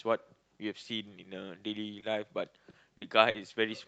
what we have seen in the daily life but the guy is very